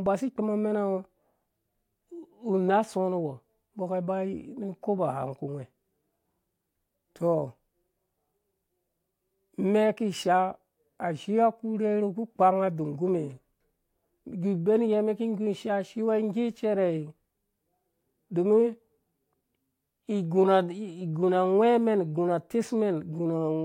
ba si kpom amena ngɔ una ngɔ nu uwɔ mbɔ ka ba nu kobɔha ngɔ ku rherharhe nggu kparh nga dungume igu ibɛm mɛn kingu shaa shiweya ngge cɛrɛyedomin gu na awghɛmen igu na atɛsmen igu na